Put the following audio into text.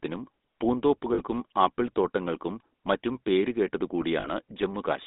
പൂന്തോപ്പുകൾക്കും ആപ്പിൾത്തോട്ടങ്ങൾക്കും മറ്റും പേരുകേട്ടതുകൂടിയാണ് ജമ്മു കാശ്മീർ.